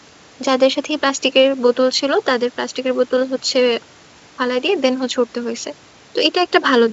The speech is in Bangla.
যাদের সাথে প্লাস্টিকের বোতল ছিল তাদের প্লাস্টিকের বোতল হচ্ছে ফালাই দিয়ে দেন হচ্ছে উঠতে হয়েছে তো এটা একটা ভালো